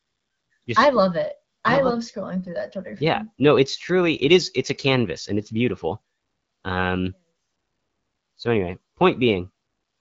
Just, I love it. I, I love, love, scrolling through that Twitter. Feed. Yeah, no, it's truly it is it's a canvas and it's beautiful. Um. So anyway, point being,